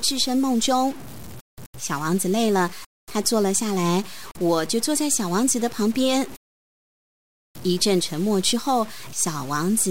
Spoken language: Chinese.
置身梦中。小王子累了，他坐了下来，我就坐在小王子的旁边。一阵沉默之后，小王子